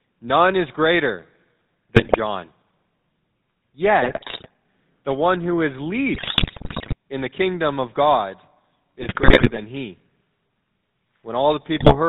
none is greater than John. Yet, the one who is least in the kingdom of God is greater than he. When all the people heard